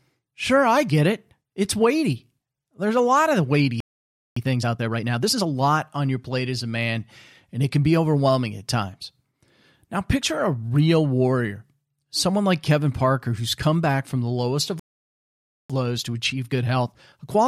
Sure, I get it. It's weighty. There's a lot of weighty things out there right now. This is a lot on your plate as a man, and it can be overwhelming at times. Now, picture a real warrior, someone like Kevin Parker, who's come back from the lowest of lows to achieve good health, a quality